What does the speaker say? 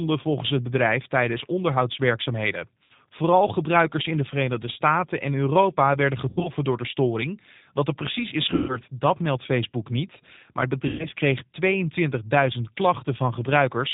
volgens het bedrijf tijdens onderhoudswerkzaamheden. Vooral gebruikers in de Verenigde Staten en Europa werden getroffen door de storing. Wat er precies is gebeurd, dat meldt Facebook niet. Maar het bedrijf kreeg 22.000 klachten van gebruikers